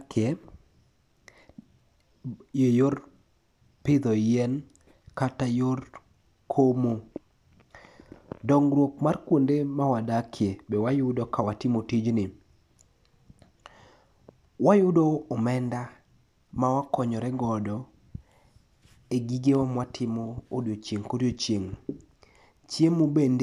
e yor pidho yien kata yor komo. Dongruok mar kuonde ma wadakie, be wayudo ka watimo tijni. Wayudo omenda ma wakonyore godo e gige wa mawatimo e odiechieng' ka odiechieng'. Chiemo bende